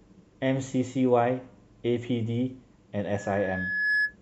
M C C Y A P D and S I M